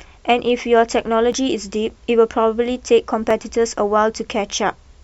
and if your technology is deep it will probably take competitors a while to catch up